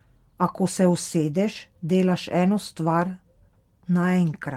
A, ko se usedeš, delaš eno stvar naenkrat.